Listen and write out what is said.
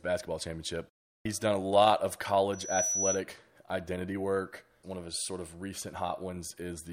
basketball championship. He's done a lot of college athletic identity work. One of his sort of recent hot ones is the